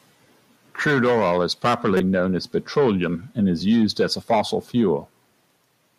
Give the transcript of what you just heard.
Crude oil is properly known as petroleum, and is used as fossil fuel.